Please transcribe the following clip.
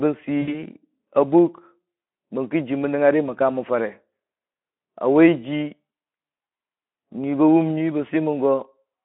bən sɨ a bʊk bərkiji mən nəngnga rə mən ka mən fare a wai ji nui ba wʊm nyui ba sʊmən go